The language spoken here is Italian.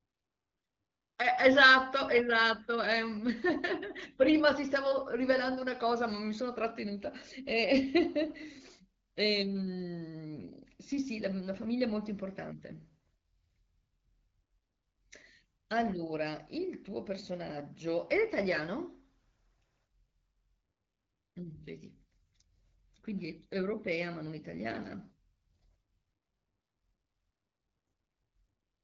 Eh, esatto, esatto. ehm. Prima ti stavo rivelando una cosa, ma mi sono trattenuta. Eh, ehm, sì, sì, la, la famiglia è molto importante. Allora, il tuo personaggio è italiano? Mm, Vedi, quindi è europea ma non italiana?